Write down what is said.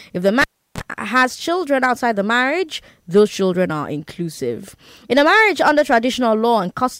if the has children outside the marriage those children are inclusive in a marriage under traditional law and